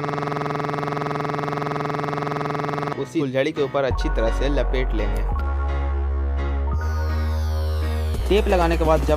उसी फुलझड़ी के ऊपर अच्छी तरह से लपेट लेंगे टेप लगाने के बाद जब